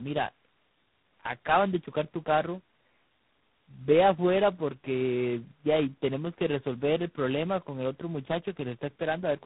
mira, acaban de chocar tu carro, ve afuera porque de ahí tenemos que resolver el problema con el otro muchacho que lo está esperando a ver